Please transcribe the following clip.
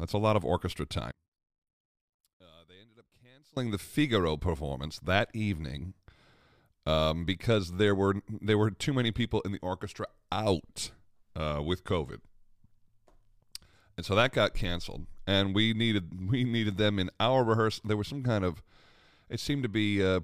That's a lot of orchestra time. Uh, they ended up canceling the Figaro performance that evening um, because there were there were too many people in the orchestra out uh, with COVID, and so that got canceled. And we needed we needed them in our rehearsal. There was some kind of it seemed to be a,